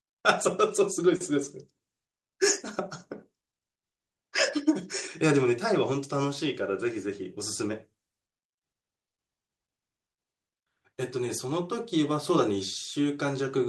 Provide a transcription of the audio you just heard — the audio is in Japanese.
あ、そうそう、すごいすごいすごい。いや、でもね、タイは本当楽しいから、ぜひぜひおすすめ。えっとね、その時はそうだね、一週間弱